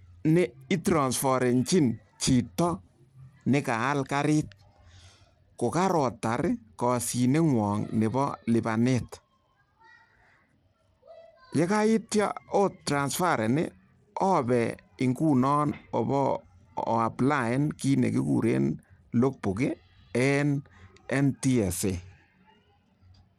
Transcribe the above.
ne itrasferenchin chito nekaal karit kokaotar koshineng'won'g nebo lipanet. Yekaitio o trasferen ope nguno obo o applian log book eng NTSA.